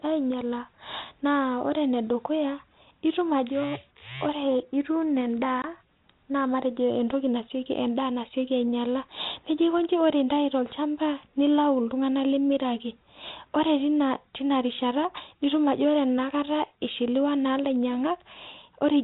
ainyala naa ore enedukuya naa itum ajo ore ituuno endaa naa matejo en'daa nasioki ainyala nijo aikonji ore igira aitayu tolchamba nilayu iltunganak lemeuro ake Ore tina rishata enakata naa ishiliwa naa ilainyang'ak ore